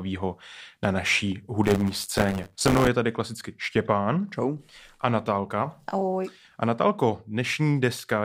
na naší hudební scéně. Se mnou je tady klasicky Štěpán. Čau. A Natálka. Ahoj. A Natálko, dnešní deska